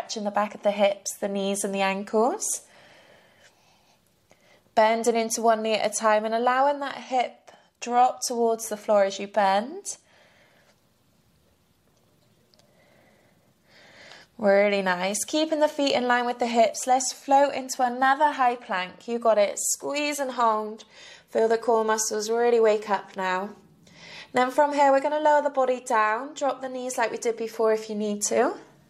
in the back of the hips, the knees and the ankles. Bending into one knee at a time and allowing that hip drop towards the floor as you bend. Really nice. Keeping the feet in line with the hips, let's float into another high plank. You got it. Squeeze and hold. Feel the core muscles really wake up now. Then from here, we're going to lower the body down, drop the knees like we did before if you need to.